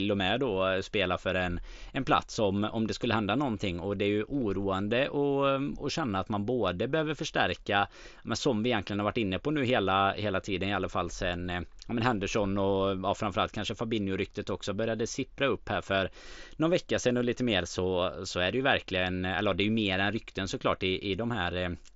och med då eh, spela för en, en plats om, om det skulle hända någonting. Och det är ju oroande eh, att känna att man både behöver förstärka, men som vi egentligen har varit inne på nu hela, hela tiden i alla fall sen ja, men Henderson och ja, framförallt kanske Fabinho-ryktet också började sippra upp här för någon vecka sedan och lite mer så, så är det ju verkligen, eller det är ju mer än rykten såklart i, i de här eh,